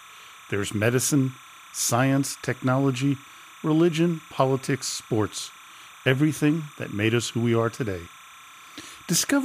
There's medicine, science, technology, religion, politics, sports, everything that made us who we are today. Discover